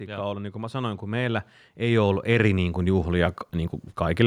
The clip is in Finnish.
joo. ollut, niin kuin mä sanoin, kun meillä ei ole ollut eri niin kuin juhlia niin kuin kaikille,